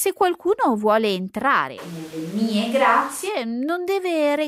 Se qualcuno vuole entrare nelle mie grazie, non deve